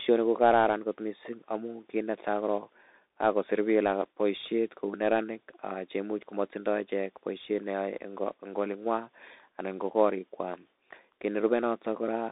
Poishoni ko kararan kpt missing' amu kiit ne tai korok ko kakosir piik poishek kou neranik che imuch ko matindai ichek poishonik che yae eng' oling'wa anan ko koriikwak. Ki ne rupei notok kora